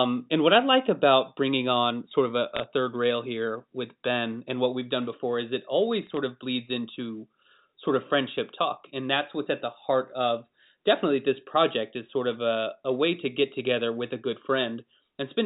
Um, and what I like about bringing on sort of a, a, third rail here with Ben and what we've done before is it always sort of bleeds into sort of friendship talk, and that's what's at the heart of definitely this project is sort of a, a way to get together with a good friend and spend